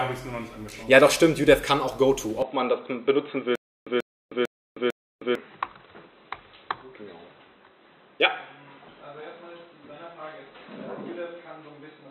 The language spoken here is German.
habe ich es nur noch nicht angeschaut. Ja, doch stimmt, UDEV kann auch Go-To. Ob man das benutzen will, Genau. Ja. Also erstmal zu deiner Frage ist, äh, UDEV kann so ein bisschen